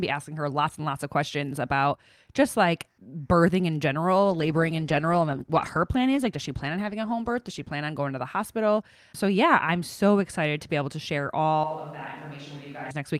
be asking her lots and lots of questions about just like birthing in general, laboring in general, and then what her plan is. Like, does she plan on having a home birth? Does she plan on going to the hospital? So, yeah, I'm so excited to be able to share all of that information with you guys next week.